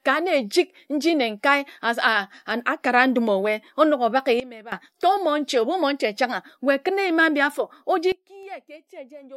ka nne eji nji nekae akara ndum owae onok obak eyim eba tor monche ebu moche chang a wae kun eyim abi afor oji kige ke eti eje nji